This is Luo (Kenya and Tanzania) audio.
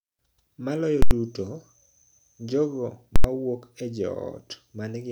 Maloyo duto, jogo wuok e joot ma nigi